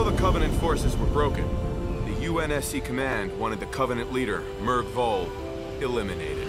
the Covenant forces were broken, the UNSC command wanted the Covenant leader, Merg Vol, eliminated.